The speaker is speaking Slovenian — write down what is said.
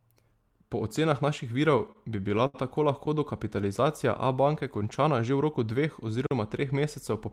Po ocenah naših virov bi bila tako lahko dokapitalizacija Abanke končana že v roku dveh oziroma treh mesecev po